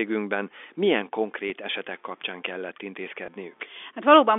térségünkben. Milyen konkrét esetek kapcsán kellett intézkedniük? Hát valóban